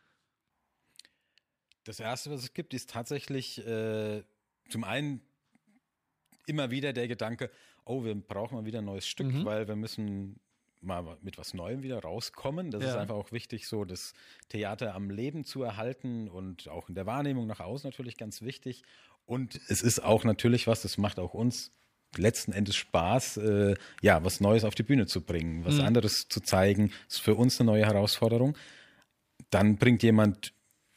Das erste, was es gibt, ist tatsächlich äh, zum einen immer wieder der Gedanke, oh, wir brauchen mal wieder ein neues Stück, mhm. weil wir müssen mal mit was Neuem wieder rauskommen. Das ja. ist einfach auch wichtig, so das Theater am Leben zu erhalten und auch in der Wahrnehmung nach außen natürlich ganz wichtig. Und es ist auch natürlich was, das macht auch uns letzten Endes Spaß, äh, ja, was Neues auf die Bühne zu bringen, was mhm. anderes zu zeigen, ist für uns eine neue Herausforderung. Dann bringt jemand